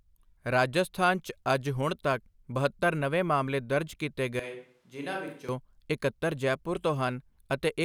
ਰਾਜਸਥਾਨ 'ਚ ਅੱਜ ਹੁਣ ਤੱਕ ਬਹੱਤਰ ਨਵੇਂ ਮਾਮਲੇ ਦਰਜ ਕੀਤੇ ਗਏ ਜਿਨ੍ਹਾਂ ਵਿੱਚੋਂ ਇੱਕਹੱਤਰ ਜੈਪੁਰ ਤੋਂ ਹਨ ਅਤੇ